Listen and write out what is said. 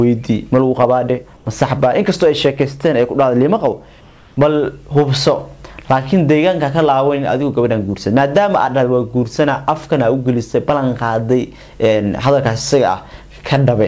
weydii ma lagu qabaadhe ma inkastoo ay sheekaysteen ay ku dhahda lima qabo bal hubso laakiin deegaanka ka laabayn adigu gabadhan guursan maadaama aad dhahda waa guursana afkan u gelisay ballan qaaday hadalkaas isaga ah ka dhabe